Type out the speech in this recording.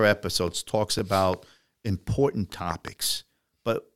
episodes talks about important topics. But